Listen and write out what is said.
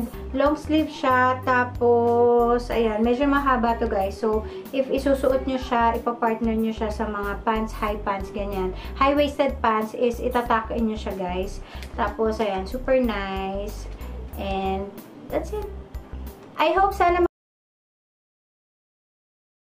long sleeve siya. Tapos, ayan, medyo mahaba to guys. So, if isusuot nyo siya, ipapartner nyo siya sa mga pants, high pants, ganyan. High-waisted pants is itatakin nyo siya guys. Tapos, ayan, super nice. And, that's it. I hope sana